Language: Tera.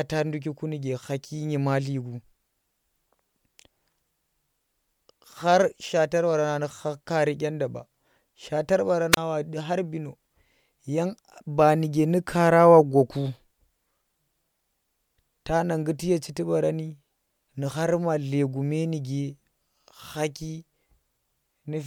shaata ndukiku nuke khaki nymatliku khar shaatar baara nani nukha kaari dyenda ba shaatar baara na wadu khar bino yang baa nuke nu kaara wa gwaku tana ngguti ye chitti baarana nu khar ma dlegume nuke khaki